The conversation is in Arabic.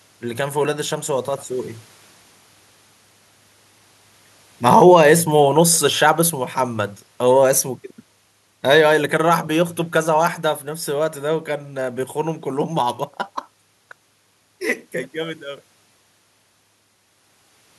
اللي كان في ولاد الشمس هو طه دسوقي ما هو اسمه نص الشعب اسمه محمد هو اسمه كده ايوه ايوه اللي كان راح بيخطب كذا واحده في نفس الوقت ده وكان بيخونهم كلهم مع بعض كان جامد قوي